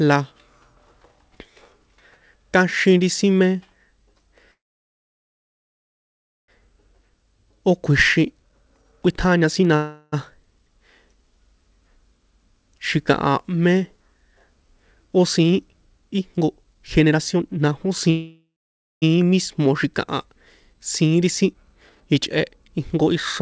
la káxin ri sin mé ó kjuixin kuítjaña sin na xi̱kaha mé ó siín íjnko generación na ó siín mismo̱ xi̱kaha siín ri sin ichꞌe ijnko ixra̱